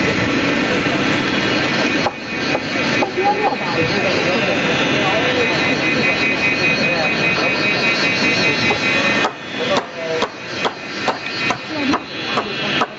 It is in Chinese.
他需要多少人？